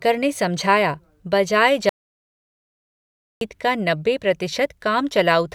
ने समझाया, बजाये का नब्बे प्रतिशत कामचलाऊ